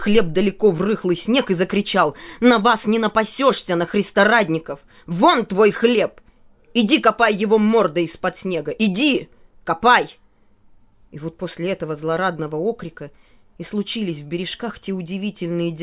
хлеб далеко в рыхлый снег и закричал «На вас не напасешься, на христорадников! Вон твой хлеб! Иди копай его мордой из-под снега! Иди! Копай!» И вот после этого злорадного окрика и случились в бережках те удивительные